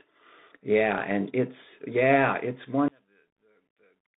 Yeah, and it's yeah, it's one of the the, the